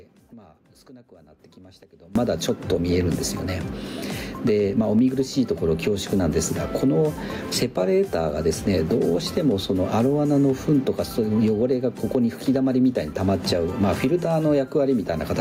まだちょっと見えるんですよね。で、まあ、お見苦しいところ恐縮なんですがこのセパレーターがですねどうしてもそのアロワナの糞とかそういう汚れがここに吹き溜まりみたいに溜まっちゃう、まあ、フィルターの役割みたいな